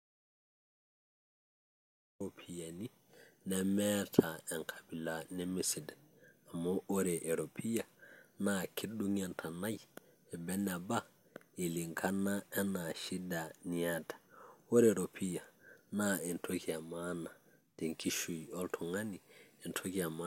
ooropiyiani, nemeeta enkabila neme sidai, amu ore eropiyia kedung' entonai eba eneba, kulingana anaa shida niata, ore eropiyia naa entoki emaana tenkishui oltungani. entoki